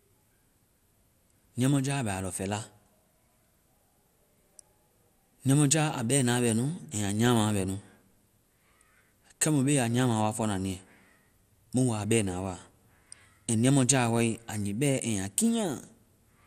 Ndiamɔjaa a bɛ a ɔ fɛla. Ndiamɔjaa a bɛna bɛ nu and a nyama bɛ nu. Kɛ mu be a nyama wa fɔna nyiiɛ. Mu wa a bɛna wa. And ndiamɔja wae, a nyii bɛ and a kiinya.